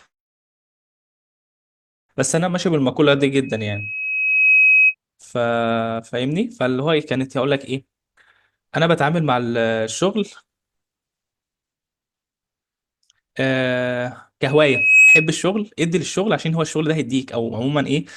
بس انا ماشي بالمقوله دي جدا يعني ف... فاهمني فاللي هو إيه، كانت هقول لك ايه انا بتعامل مع ال- الشغل آه كهوايه حب الشغل ادي للشغل عشان هو الشغل ده هيديك او عموما ايه